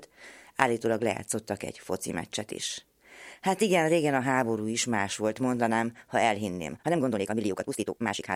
állítólag lejátszottak egy foci meccset is. Hát igen, régen a háború is más volt, mondanám, ha elhinném, ha nem gondolnék a milliókat pusztító másik